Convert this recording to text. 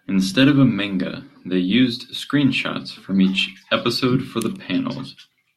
instead of a manga, they used screenshots from each episode for the panels.